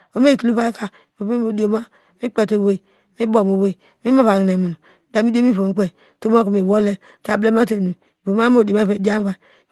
ohome yitul ovaika mikpete owo mibomowei me mava hinimo meda diom ivom kpei dokokonun wole ta blemate enu ivom